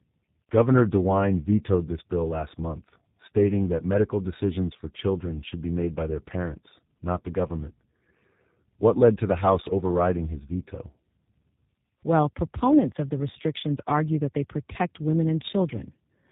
Governor DeWine vetoed this bill last month stating that medical decisions for children should be made by their parents, not the government. What led to the House overriding his veto? Well, proponents of the restrictions argue that they protect women and children.